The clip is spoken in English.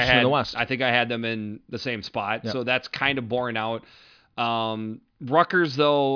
had the West. I think I had them in the same spot. Yeah. So that's kind of borne out. Um, Rutgers, though,